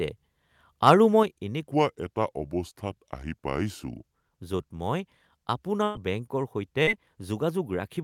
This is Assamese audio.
আৰু মই এনেকুৱা এটা অৱস্থাত আহি পাইছো য’ত মই আপোনাৰ বেংকৰ সৈতে যোগাযোগ ৰাখিব